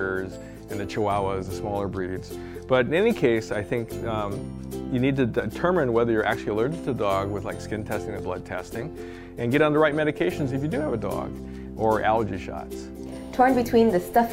and the Chihuahuas, the smaller breeds. But in any case, I think um, you need to determine whether you're actually allergic to dog with like skin testing and blood testing, and get on the right medications if you do have a dog, or allergy shots. Torn between the stuffy,